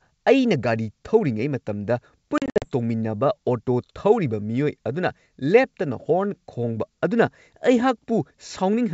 ꯑꯩꯅ ꯒꯥꯔꯤ ꯊꯧꯔꯤꯉꯩ ꯃꯇꯝꯗ ꯄꯨꯟꯅ ꯇꯣꯡꯃꯤꯟꯅꯕ ꯑꯣꯇꯣ ꯊꯧꯔꯤꯕ ꯃꯤꯑꯣꯏ ꯑꯗꯨꯅ ꯂꯦꯞꯇꯅ ꯍꯣꯔꯟ ꯈꯣꯡꯕ ꯑꯗꯨꯅ ꯑꯩꯍꯥꯛꯄꯨ ꯁꯥꯎꯅꯤꯡꯍꯟꯈꯤ꯫